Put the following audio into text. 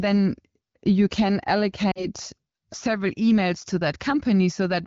then you can allocate several emails to that company so that